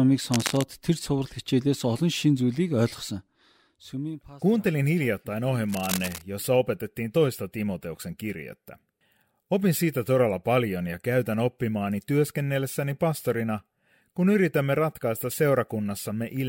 сонсоод тэр цуврал хичээлээс олон шин зүйлийг ойлгосон. Kuuntelin hiljattain ohjelmaanne, jossa opetettiin toista Timoteuksen kirjettä. Opin siitä todella paljon ja käytän oppimaani työskennellessäni pastorina – kun yritämme ratkaista seurakunnassamme